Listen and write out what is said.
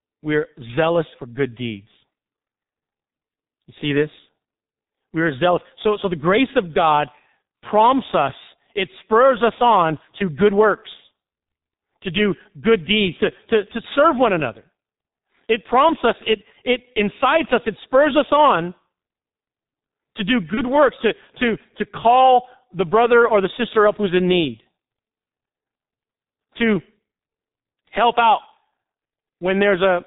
we're zealous for good deeds. You see this? We are zealous. So, so the grace of God prompts us, it spurs us on to good works, to do good deeds, to, to, to serve one another. It prompts us, it, it incites us, it spurs us on to do good works, to, to, to call the brother or the sister up who's in need, to help out when there's a,